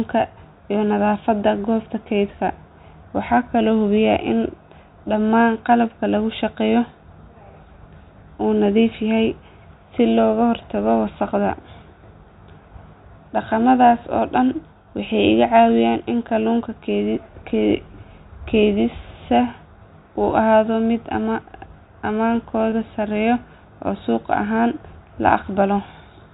iyo nadaafadda goobta keydka. Waxaan kaloo hubiyaa in dhammaan qalabka lagu shaqeeyo uu nadiif yahay si looga hortago wasakhda. Dhaqamadaas oo dhan waxay iga caawiyaan in kallunka keydkiisa uu ahaado mid ammaankoodu sareeyo oo suuq ahaan la aqbalo.